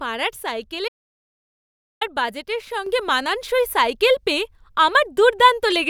পাড়ার সাইকেলের আমার বাজেটের সঙ্গে মানানসই সাইকেল পেয়ে আমার দুর্দান্ত